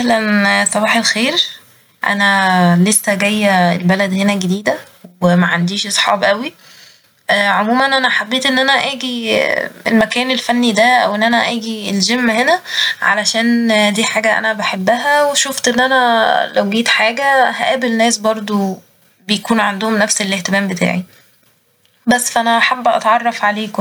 اهلا صباح الخيرأنا لسه جايه البلد هنا جديدة ومعنديش أصحاب اوي عموما أنا حبيت إن أنا آجي المكان الفني أو إن أنا آجي الجيم هنا علشان دي حاجة أنا بحبها وشفت إن أنا لو جيت حاجة هقابل ناس برضه بيكون عندهم نفس الاهتمام بتاعي ، بس فأنا حابه أتعرف عليكم